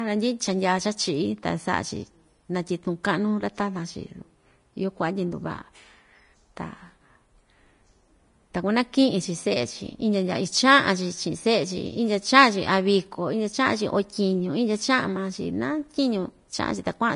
randyi'i cha‑ndyaa cha chi'i ta sa'a‑chi ñatyi'i tuun ka'nu ra‑tatan chii iyo ku'va tyi nduva'a ta takuanaki'i‑chi se'e‑chi indya ndyaa icha'an‑chi chi'in se'e‑chi indya cha'an‑chi a viko indya cha'an‑chi o tyiñu indya cha'an maa‑chi na tyiñu cha'an‑chi ta kua'an